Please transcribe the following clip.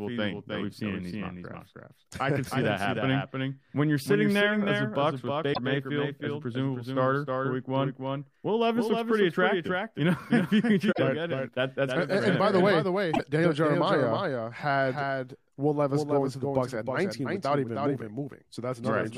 feasible thing that we've seen in these mock drafts. I could see that happening. When you're sitting there as a Bucks with Baker Mayfield as your presumable starter for Week One, Will Levis looks pretty attractive. You know, if you can trade him, right. that that's good. And, and by the way, Daniel Jeremiah had Will Levis going to the Bucks at 19 without even moving. So that's another right.